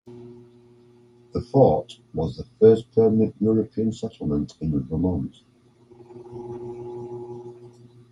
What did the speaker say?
The fort was the first permanent European settlement in Vermont.